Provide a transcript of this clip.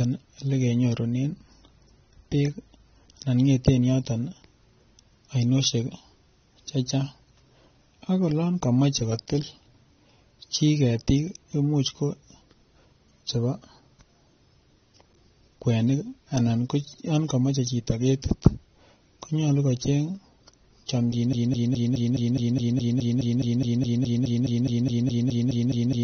ole kenyorunen beek anan ngeten yotok osnoshek chechang' akolon kemoche kotil chi ketik imuuch ko chebo kwenik anan yon kamochei chito ketit konyolu kocheny chomchinet